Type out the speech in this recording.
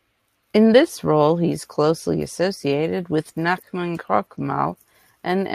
In this role he is closely associated with Nachman Krochmal and